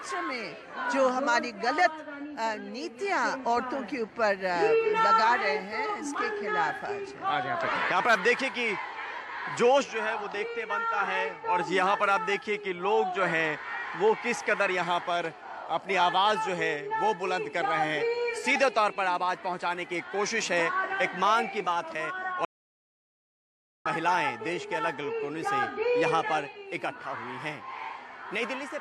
में जो हमारी गलत नीतियाँ औरतों के ऊपर लगा रहे हैं इसके खिलाफ आज यहाँ पर आप देखिए कि जोश जो है वो देखते बनता है और यहाँ पर आप देखिए कि लोग जो है वो किस कदर यहाँ पर अपनी आवाज़ जो है वो बुलंद कर रहे हैं सीधे तौर पर आवाज़ पहुँचाने की कोशिश है एक मांग की बात है और महिलाएं देश के अलग अलग कोने से यहाँ पर इकट्ठा हुई हैं नई दिल्ली से